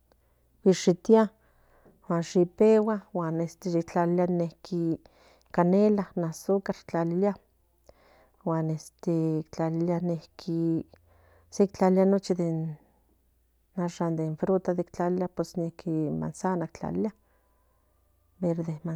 guishitia shipegua tlalilia in canela in azúcar guan este tlalilia se tlalilianochi in fruta manzana verde